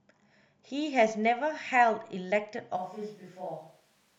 he has never held elected office before